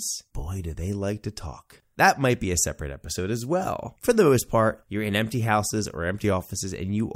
boy, do they like to talk. That might be a separate episode as well. For the most part, you're in empty houses or empty offices and you